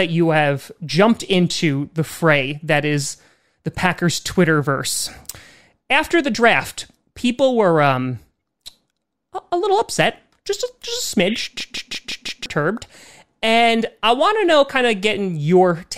that you have jumped into the fray that is the Packers Twitterverse, after the draft, people were um, a little upset, just a, just a smidge, perturbed. And I want to know kind of getting your